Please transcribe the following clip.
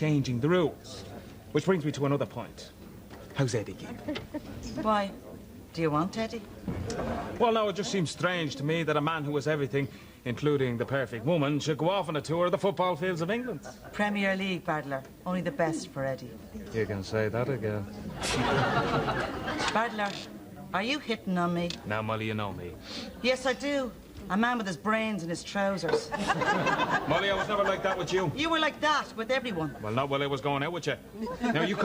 changing the rules. Which brings me to another point. How's Eddie Gib? Why? Do you want Teddy? Well, no, it just seems strange to me that a man who was everything, including the perfect woman, should go off on a tour of the football fields of England. Premier League, Badler. Only the best for Eddie. You can say that again. Badler, are you hitting on me? Now, Molly, you know me. Yes, I do. A man with his brains in his trousers. Molly, I was never like that with you. You were like that with everyone. Well, not while I was going out with you. now, you come